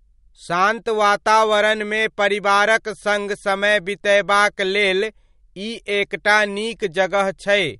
शान्त वातावरणमे परिवारक सङ्ग समय बितयबाक लेल ई एकटा नीक जगह छै।